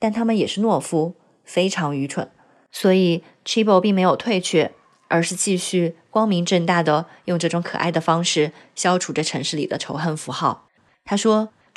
但他们也是懦夫，非常愚蠢。所以 c h i b o 并没有退却，而是继续光明正大的用这种可爱的方式消除着城市里的仇恨符号。他说：“